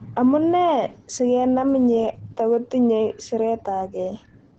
Amu nee sikenam ine takotinyei siretagei.